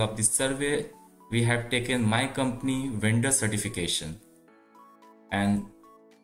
of this survey, we have taken my company vendor certification and